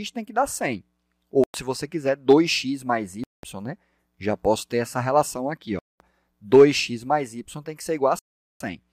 tem que dar 100. Ou, se você quiser, 2x mais y, né? já posso ter essa relação aqui. Ó. 2x mais y tem que ser igual a 100.